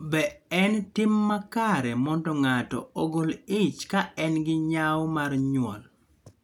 Be en tim makare mondo ng�ato ogol ich ka en gi nyao mar nyuol?